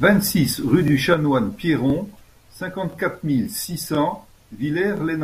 vingt-six rue du Chanoine Piéron, cinquante-quatre mille six cents Villers-lès-Nancy